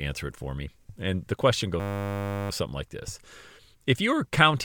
answer it for me? And the question goes something like this If you were counting